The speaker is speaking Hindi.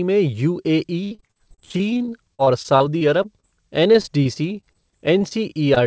में यूएई, चीन और सऊदी अरब, एनएसडीसी, एनसीईआरटी,